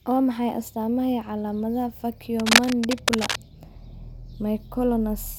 Waa maxay astaamaha iyo calaamadaha Faciomandibular myoclonus,